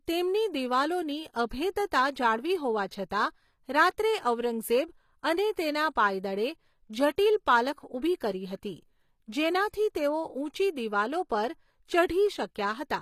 તેમની દિવાલોની અભેધતા જાળવી હોવા છતાં, રાત્રે ઔરંગઝેબ અને તેના પાયદળે જટિલ પાલખ ઊભી કરી હતી જેનાથી તેઓ ઊંચી દિવાલો પર ચઢી શક્યા હતા.